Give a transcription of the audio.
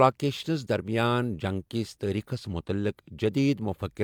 پُلاکیشنس درمِیان جنگ کِس تٲریخس مُتعلق جدید مُفکرن